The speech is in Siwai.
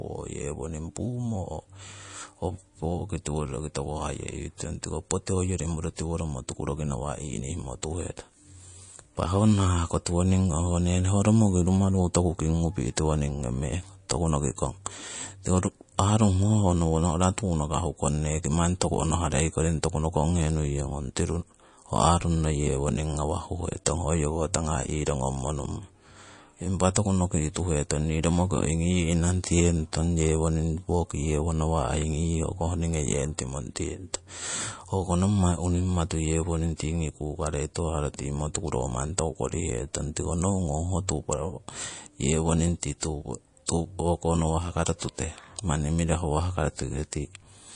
oo yewoning pumo oo, ho poo'ki tiwori roki toku hayeyitong tiko poti hoyori roti woromo tuku roki nawa' inihimo tuhetong. Impa ho nahah ko tiwoning nee ho romoki rumaru toku king ngupi' tiwoning ngomee'kong toku nokikong ho arung ho honowo tunaka hukong neeki manni toku onoharei koring toku nokong he nuiyong ong tiru ho arung yewoning ngawah huhetong hoyoko tangah irongom nummong. Impa toku noki tuhetong ni romoki oingi yii inantihe nutong yewoning woki yewo yii nawa' oingi yii kohni neyentimo nutihenong, hoko nommai yewoning urinmatu yewoning tingi kukarei tuhah roti mo tuku ro manni toku kori hetong tiko nohungong yewoning tii o'ko nowah karo tute manni mirahuwah karo tiki tii